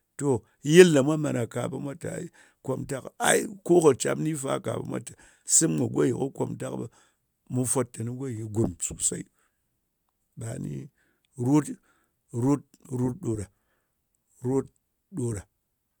to yil ɗa mwo man gha ka ɓa mwa ta ai kom tak ai ko mwan cam ni fa ka mwa ta sim go ye komtak ɓa mu fot tani gurum sosai aɓa ni rot, rot, rot ɗo ɗa rot ɗa ɗa